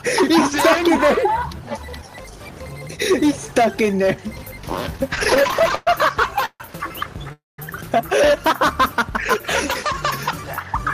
He's stuck in there! He's stuck in there! Get